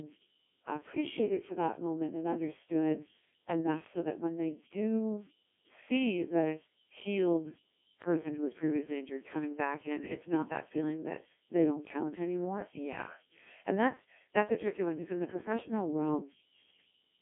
appreciated for that moment and understood enough so that when they do see the healed person who was previously injured coming back in it's not that feeling that they don't count anymore yeah and that's that's a tricky one because in the professional world